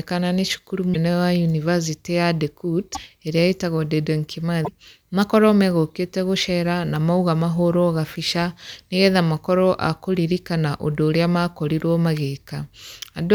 nĩ cukuru mũnene wa unibacĩtĩ ya DEKUT, ĩrĩa ĩtagwo Dedan Kimathi. Makorwo magũkĩte gũcera, na mauga mahũrwo gabica nĩgetha makorwo a kũririkana ũndũ ũrĩa makorirwo magĩka. Andũ